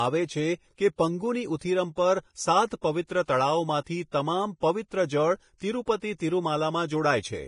આવે છે કે પંગુની ઉથિરમ પર સાત પવિત્ર તળાવોમાંથી તમામ પવિત્ર જળ તિરુપતિ તિરુમાલામાં જોડાય છે.